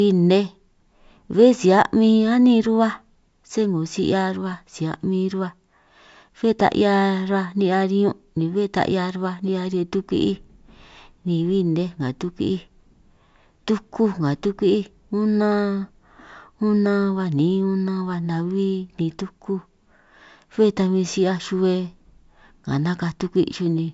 bin nnej bé si a'min anin ruhuaj, sé 'ngo si 'hiaj ruhuaj si a'min ruhuaj bé ta 'hiaj ruhuaj ni'hia riñun', ni bé ta 'hia ni'hia riñan tukwi'ij ni bin nnej nga tukwi'ij, tukuj nga tukwi'ij unan unan ba niinj unan baj nahuij ni tukuj, bé ta min si 'hiaj xuhue nga nakaj tukwij xuj ni